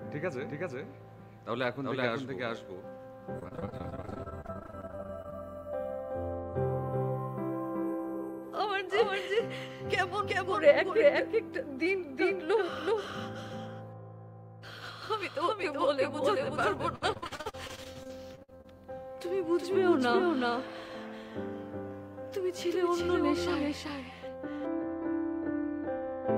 ভাইয়া ঠিক আছে তাহলে এখন থেকে আসবো মাঝে মাঝে আমার যে কেমন করে এক একটা দিন কাটলো আমি তোমাকে বলে বোঝাতে পারবো না তুমি বুঝবেও না তুমি ছিলে অন্য নেশায়